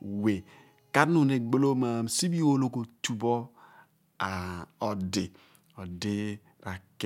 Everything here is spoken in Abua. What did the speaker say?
we ekar nuun egbolomaan siphe ologhiotu odi odi r'aki